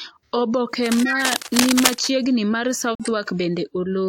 Oboke ma ni machiegni mar Southwark bende olor.